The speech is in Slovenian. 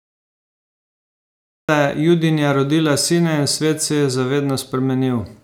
Judinja rodila sina in svet se je za vedno spremenil.